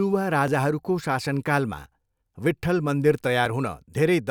तुलुवा राजाहरूको शासनकालमा विठ्ठल मन्दिर तयार हुन धेरै